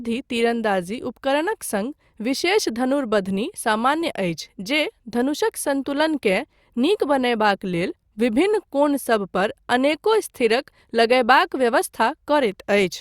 तीरन्दाजी उपकरणक सङ्ग विशेष धनुर्बंधनी सामान्य अछि जे धनुषक सन्तुलनकेँ नीक बनयबाक लेल विभिन्न कोण सब पर अनेको स्थिरक लगयबाक व्यवस्था करैत अछि।